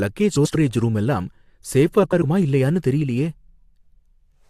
Luggage storage room எல்லாம் சேஃபா இருக்குமா இல்லையானு தெரியலயே!